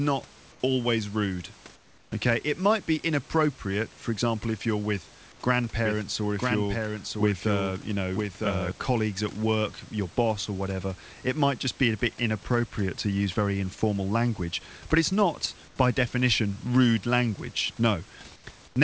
not always rude. Okay, it might be inappropriate, for example, if you're with grandparents or if you're with uh, you know uh, colleagues at work, your boss or whatever, it might just be a bit inappropriate to use very informal language. But it's not by definition rude language. No.